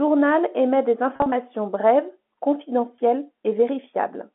journal émet des informations brèves, confidentielles et vérifiables.